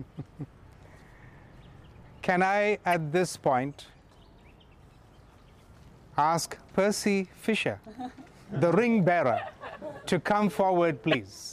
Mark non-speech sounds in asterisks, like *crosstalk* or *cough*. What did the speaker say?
*laughs* Can I, at this point, ask Percy Fisher, *laughs* the ring bearer, to come forward, please?